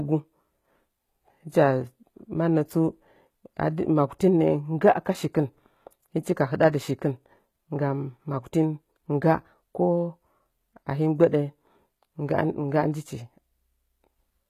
tsɨfagirchasɨkəguhɨcha mannətsu adi makutin noo ngga ka. shikɨn hɨchi ka hiɗadi shikɨn gam makutin ngga ko ahim gbaɗo ngga ngga njichi